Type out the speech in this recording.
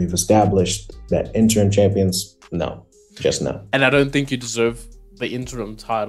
we've established that interim champions, no, just no. And I don't think you deserve the interim title